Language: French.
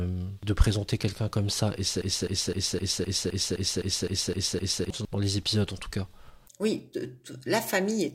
de présenter quelqu'un comme ça. Et dans les épisodes en tout cas. Oui, la famille est